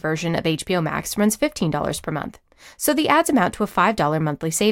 version of HBO Max runs $15 per month, so the ads amount to a $5 monthly